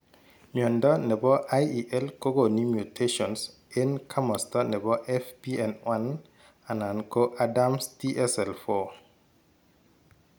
Mnyondo nebo IEL kogonu mutations en kamasto nebo FBN1 anan ko ADAMTSL4